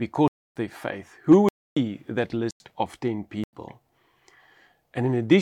because their faith, who would be that list of 10 people? And in addition